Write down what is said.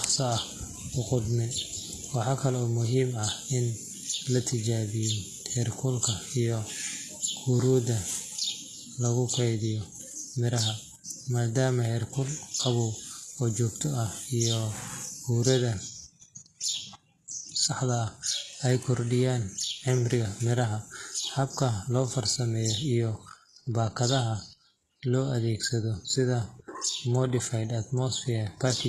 dhaqso ah u qudhmin. Waxaa kale oo muhiim ah in la tijaabiyo heerkulka iyo huurada lagu kaydinayo miraha, maadaama heerkul qabow oo joogto ah iyo huurada saxda ah ay kordhiyaan cimriga miraha. Habka loo farsameeyo iyo baakadaha loo adeegsado, sida modified atmosphere packaging